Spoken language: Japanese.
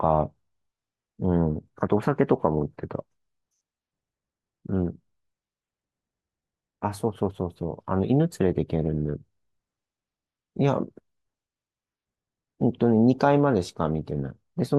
か、うん、あとお酒とかも売ってた。うん。あ、そうそうそうそう。あの、犬連れていけるんだ。いや、本当に2階までしか見てない。で、そ